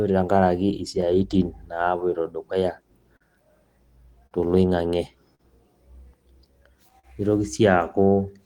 tenkaraki isiaitin napoito dukuya toloing'ang'e. Itoki si aku,